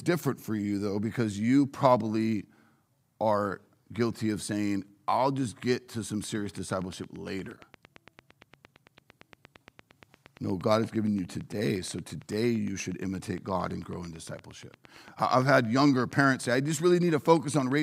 different for you, though, because you probably are guilty of saying, I'll just get to some serious discipleship later. No, God has given you today, so today you should imitate God and grow in discipleship. I've had younger parents say, I just really need to focus on